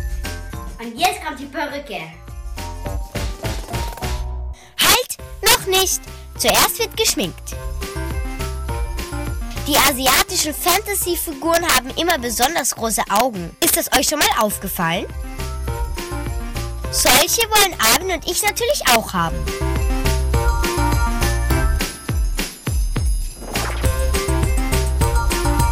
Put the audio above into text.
Und jetzt kommt die Perücke. Halt, noch nicht. Zuerst wird geschminkt. Die asiatischen Fantasy-Figuren haben immer besonders große Augen. Ist das euch schon mal aufgefallen? Solche wollen Armin und ich natürlich auch haben.